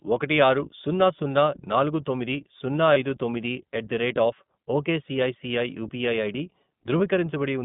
ఒకటి ఆరు సున్నా సున్నా నాలుగు తొమ్మిది సున్నా ఐదు తొమ్మిది at the rate of ok ICICI UPI ID ధృవీకరించబడి